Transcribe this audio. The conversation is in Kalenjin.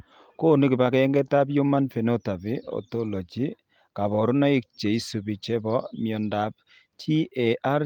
Konu kibagengeitab Human Phenotype Ontology kaborunoik cheisubi chebo miondop TAR